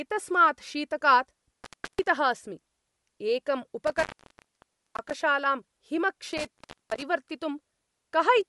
एतस्मात् शीतकात् अस्मि। एकम् पाकशालां हिमक्षेत्रे परिवर्तितुं कः